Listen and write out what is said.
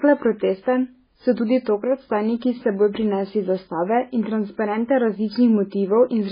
proteste so tudi tokrat vstajniki s seboj prinesli zastave in transparente različnih motivov in z